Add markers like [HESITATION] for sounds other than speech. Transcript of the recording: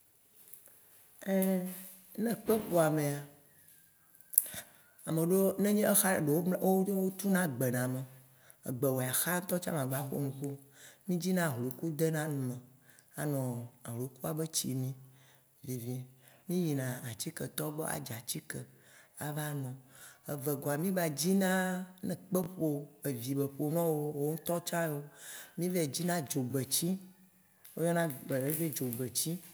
[HESITATION] Ne kpe ƒo amea ame ɖowo nenyie exa amea [HESITATION] otsu na gbe ne ame, egbewò axa ŋtɔ tsã ma gba aƒo nuƒo o. Mì dzina hloku dena nu me, anɔ hlokua be tsi mim Vivi. Mì yina atiketɔwo gbɔ adzi atike ava no. Evegɔa mì gba dzina ne ekpe ƒo wò, evi be ƒo nawo, wò ŋtɔ tsã yewo, mì va yi dzina dzogbeti, wo yɔna gbe ɖe be dzogbeti.